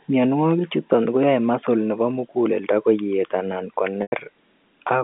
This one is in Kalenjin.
mianwogik chuton koyoe muscle nebo muguleldo koyet anan loner ak